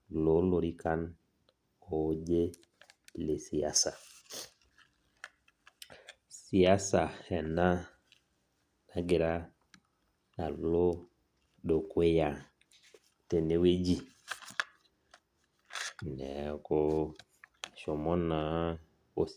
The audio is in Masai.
lolorikan aje lesiasa siasa enabnagira alo dukuya tenewueji neaku eshomo na